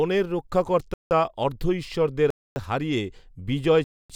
বনের রক্ষাকর্তা অর্ধঈশ্বরদের হারিয়ে বিজয়